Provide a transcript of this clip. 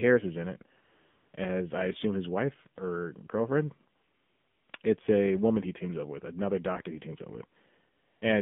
Harris is in it as I assume his wife or girlfriend. It's a woman he teams up with, another doctor he teams up with. And